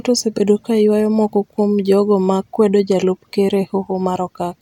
osebedo ka ywayo moko kuom jogo ma kwedo jalup Ker e Hoho mar Okak